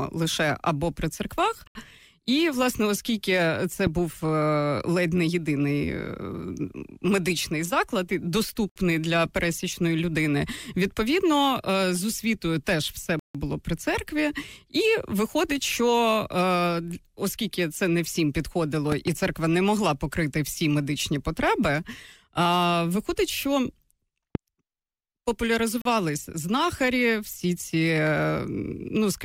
лише або при церквах, і, власне, оскільки це був е, ледь не єдиний е, медичний заклад, доступний для пересічної людини, відповідно, е, з освітою теж все було при церкві, і виходить, що оскільки це не всім підходило, і церква не могла покрити всі медичні потреби, виходить, що популяризувались знахарі, всі ці, е, ну